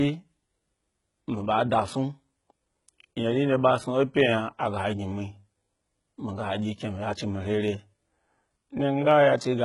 pyi mi ɓa da’ snu ynaɗyi ndye ɓa snu epyi yna aga gimi miga ɗyi ke mi yadi mi re’re. Nɗye miga yadi ga